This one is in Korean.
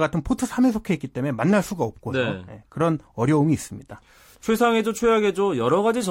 같은 포트 3에 속해 있기 때문에 만날 수가 없고요. 네. 예, 그런 어려움이 있습니다. 최상의조, 최악의조 여러 가지